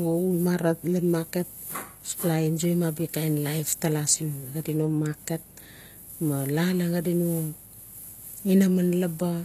uul mara lan maket ias suk la enjoyim abia laif tala siin xadi no maket ma la lan xadi